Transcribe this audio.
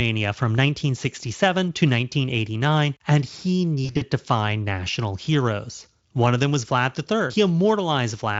Romania from 1967 to 1989, and he needed to find national heroes. One of them was Vlad III. He immortalized Vlad